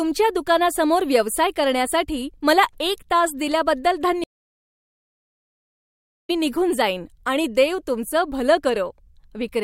तुमच्या दुकानासमोर व्यवसाय करण्यासाठी मला एक तास दिल्याबद्दल धन्यवाद. मी निघून जाईन, आणि देव तुमचं भलं करो. विक्रेता